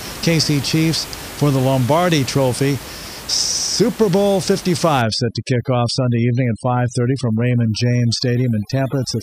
KC Chiefs for the Lombardi Trophy. Super Bowl 55 set to kick off Sunday evening at 5:30 from Raymond James Stadium in Tampa. It's the